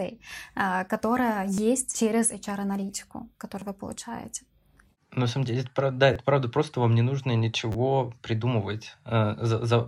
которая есть через HR-аналитику, которую вы получаете на самом деле, это правда, да, это правда, просто вам не нужно ничего придумывать. Э, за, за,